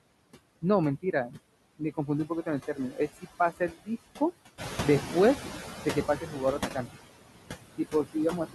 no, mentira, me confundí un poquito en el término. Es si pasa el disco después de que pase el jugador atacante. Tipo, si vamos a decir,